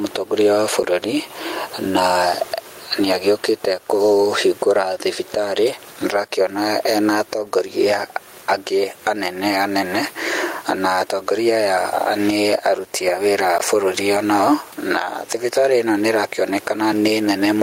mũtongoria wa bũrũri na nĩ agĩũkĩte kũhingũra thibitarĩ. Nĩndĩrakĩona ena atongoria angĩ anene anene na atongoria aya nĩ aruti a wĩra a bũrũri onao na thibitarĩ ĩno nĩ ĩrakĩonekana nĩ nene